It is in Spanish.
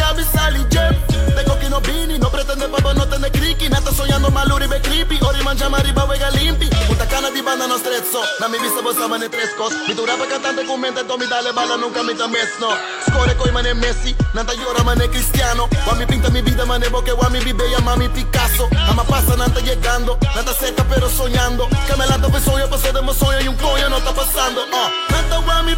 freaky Nata sognando ma ve creepy Ora mangiamo a riba vega limpi Puta canna di banda non strezzo Non mi vista voi nei trescos Mi durava rapa cantante commenta To mi dalle balla non mi da mesno Score coi mane messi Nata llora ma ne cristiano Guami pinta mi vida ma ne bocche Wami bibeia ma mi Picasso Ama passa nanta llegando Nata secca però sognando Camelando per sogno Passo de mo sogno E un coño non sta passando uh.